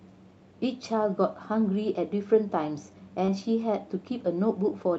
each child got hungry at different times and she had to keep a notebook for